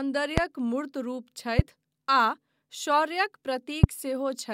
सौन्दर्यक मूर्त रूप छथि आ शौर्यक प्रतीक सेहो